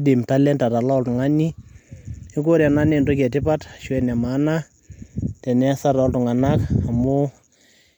kidim talent atalaa oltungani . niaku ore ena naa entoki etipat ashu ene maaana teneasa toltunganak amu